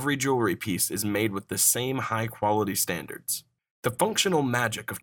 every jewelry piece is made with the same high quality standards. The functional magic of